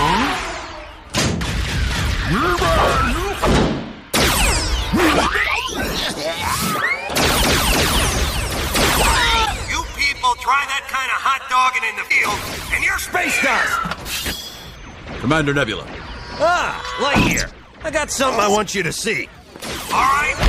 people try that kind of hot dogging in the field, and you're space dust! Commander Nebula. Ah, Lightyear. I got something I want you to see. All right,